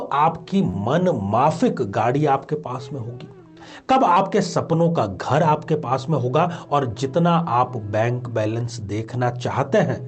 आपकी मन माफिक गाड़ी आपके पास में होगी कब आपके सपनों का घर आपके पास में होगा और जितना आप बैंक बैलेंस देखना चाहते हैं